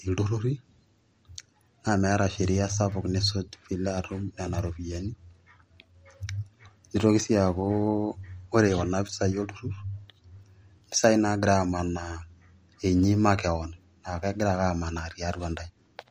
iltururi naa meeta sheria sapuk nisuj piilo atum nena ropiyiani. Neitoki sii aaku oore kuna pisai olturur impisai nagira amanaa inyi makeon aah kegira aake amanaa tiatua intae.